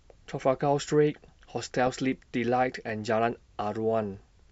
Trafalgar Street Hostel Sleep Delight and Jalan Aruan